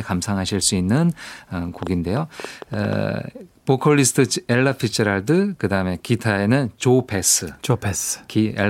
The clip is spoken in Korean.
감상하실 수 있는 어, 곡인데요. 어, 보컬리스트 엘라 피츠랄드 그다음에 기타에는 조패스조 베스. 기 엘라